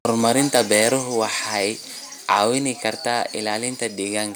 Horumarinta beeraha waara waxay caawin kartaa ilaalinta deegaanka.